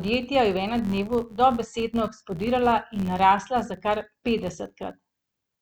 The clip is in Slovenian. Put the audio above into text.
podjetja je v enem dnevu dobesedno eksplodirala in narasla za kar petdesetkrat.